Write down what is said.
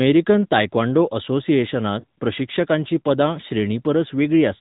American taekwondo असोसिएशनांत प्रशिक्षकांचीं पदां, श्रेणींपरस वेगळीं आसतात.